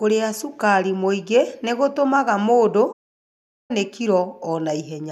Kũrĩa cukari mũingĩ nĩ gũtũmaga mũndũ nĩ kilo o na ihenya.